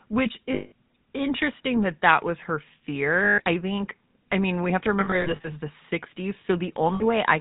Which is interesting that that was her fear. I think I mean, we have to remember this is the 60s. So the only way I